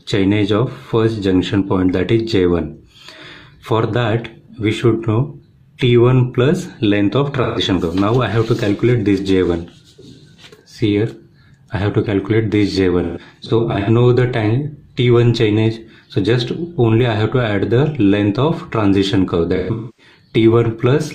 chainage of first junction point that is j1 for that we should know t1 plus length of transition curve now i have to calculate this j1 see here I have to calculate this J1 so I know the time T1 chainage so just only I have to add the length of transition curve that means T1 plus